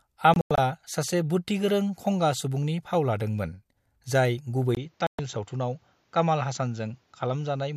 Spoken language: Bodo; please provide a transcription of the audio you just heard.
आम'लआ सासे बुद्दिगोरों खंगा सुबुंनि फाव लादोंमोन, जाय गुबै तामिल सावथुनाव कमल हासानजों खालामजानाय